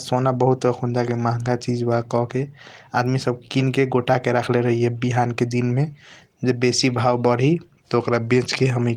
सोना आखुनी बहुत महंगा चीज बा कहके । आदमी सब किन के गोटके रखले रहिएय बिहान के दिन मे ज बेसी वाऊ बड़ी ओकर बेच हमणिके